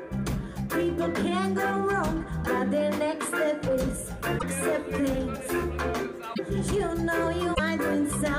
People can go wrong But their next step is accept things You know you might win some